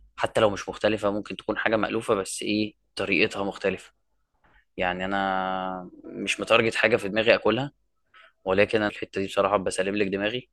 حتى لو مش مختلفة ممكن تكون حاجة مألوفة بس إيه طريقتها مختلفة يعني أنا مش متارجت حاجة في دماغي أكلها ولكن أنا الحتة دي بصراحة بسلم لك دماغي